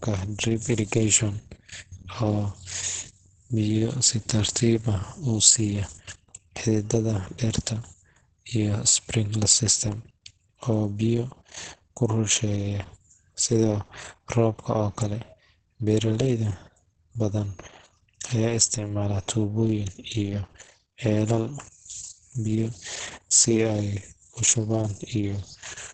drip irrigation oo biyo si tartib ah usiyaa xididada dhirta iyo sprinkler system oo biyo kurusheeya sida robka oo kale, beeraleydan aya isticmaala tubooyin iyo ceelal biyo si ay ushuban biyo